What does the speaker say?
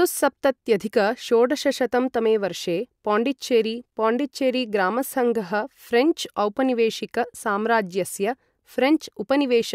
चतुःसप्तत्यधिक षोडशशतं तमे वर्षे पाण्डिचेरी पाण्डिचेरी ग्रामसङ्घः फ्रेञ्च् औपनिवेशिक साम्राज्यस्य फ्रेञ्च् उपनिवेशः